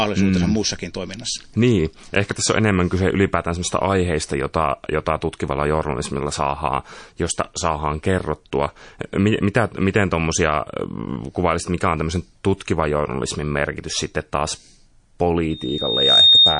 mahdollisuutensa mm. muussakin toiminnassa. Niin, ehkä tässä on enemmän kyse ylipäätään sellaista aiheista, jota, jota tutkivalla journalismilla saadaan, josta saadaan kerrottua. Mitä, miten tuommoisia äh, kuvailisit, mikä on tämmöisen tutkivan journalismin merkitys sitten taas politiikalle ja ehkä